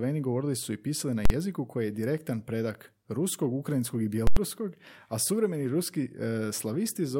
Sloveni govorili su i pisali na jeziku koji je direktan predak ruskog, ukrajinskog i bjeloruskog, a suvremeni ruski e, slavisti zovu